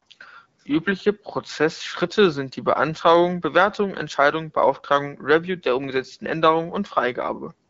Übliche Prozessschritte sind die Beantragung, Bewertung, Entscheidung, Beauftragung, Review der umgesetzten Änderungen und Freigabe.